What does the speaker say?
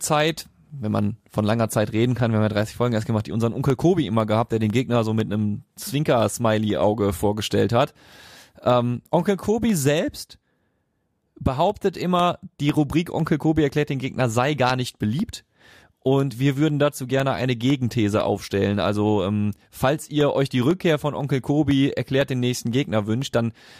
Zeit wenn man von langer Zeit reden kann, wir haben ja 30 Folgen erst gemacht, die unseren Onkel Kobi immer gehabt, der den Gegner so mit einem Zwinker-Smiley-Auge vorgestellt hat. Ähm, Onkel Kobi selbst behauptet immer, die Rubrik Onkel Kobi erklärt den Gegner sei gar nicht beliebt. Und wir würden dazu gerne eine Gegenthese aufstellen. Also ähm, falls ihr euch die Rückkehr von Onkel Kobi erklärt den nächsten Gegner wünscht, dann